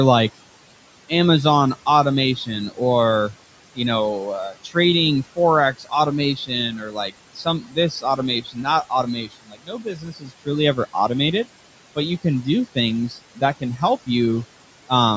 like Amazon automation or you know uh, trading forex automation or like some this automation that automation like no business is truly ever automated but you can do things that can help you um,